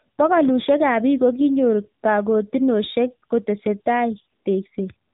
Bokolushek ab bik kokinyor kakotenoshek kotesetai tekset.